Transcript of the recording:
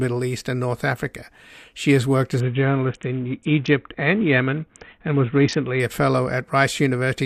Middle East and North Africa. She has worked as a journalist in Egypt and Yemen and was recently a fellow at Rice University's